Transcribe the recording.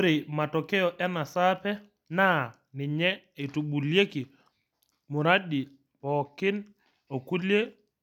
Ore matokeo ena saape naa ninye eitubulieki muradi pookin okulie